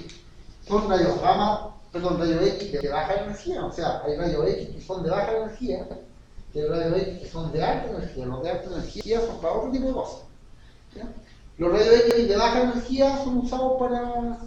son rayos gamma perdón, rayos X de baja energía, o sea, hay rayos X que son de baja energía y hay rayos X que son de alta energía. Los de alta energía son para otro tipo de cosas. Los rayos X de baja energía son usados para